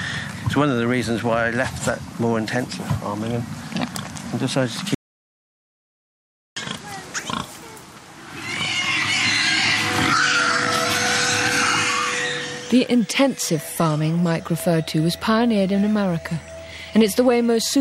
It's one of the reasons why I left that more intensive farming and, and decided to keep The intensive farming Mike referred to was pioneered in America, and it's the way most